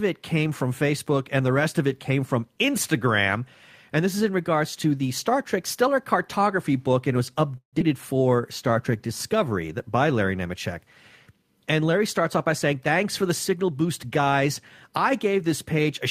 it came from Facebook, and the rest of it came from Instagram. And this is in regards to the Star Trek Stellar Cartography book, and it was updated for Star Trek Discovery by Larry Nemecek. And Larry starts off by saying, Thanks for the signal boost, guys. I gave this page a